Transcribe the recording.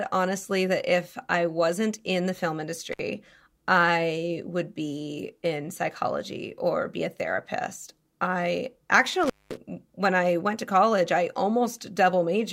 honestly, that if I wasn't in the film industry, I would be in psychology or be a therapist. I actually, when I went to college, I almost double majored